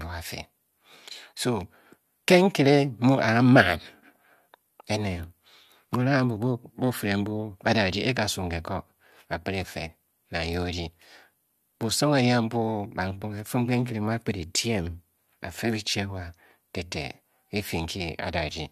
mbu a fe so ke nkere mu a-a man ene burang ambu bu fire mbu ba da rdyi a a kasu nke ko a-kped e-fe nang ye o rdi busong eyen mbu bankponghe fum ke nkere mi a-kpede-tiem a-fe bichi ewa tete ke e fyi nki a dri rdu